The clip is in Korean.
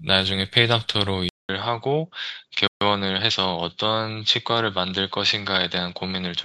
나중에 페이닥터로 일을 하고 개원을 해서 어떤 치과를 만들 것인가에 대한 고민을